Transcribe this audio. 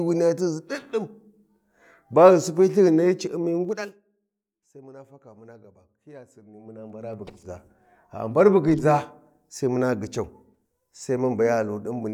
wi niya tighuzi dindin. Ba ghu supulthi ghu nahyi ci’un ngudal sai muna faka muna ga ba khiya sirni mu mbara bugyiza gha mar bugyiza sai muna bugyiza gha mar bugyiza sai muna gyican mun baya ludin bu